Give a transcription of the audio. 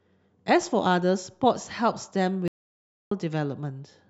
as for others sports helps them with development